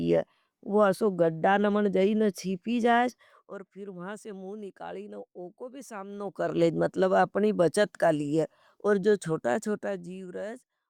वो अशो गड़ा नमन जाएँ न छीपी जाएँ। और फिर महासे मुँ निकाली न ओको भी सामनो करलेज। मतलब आपनी बचत कालिये, और जो छोटा-छोटा जीव रह,